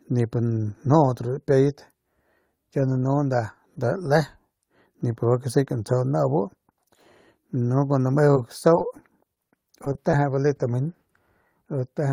nip njuudat ru rapiayat kiau nanu nda le nip guakasekan tsjau nau bu nanu kun ameju gasau u teje bale u teje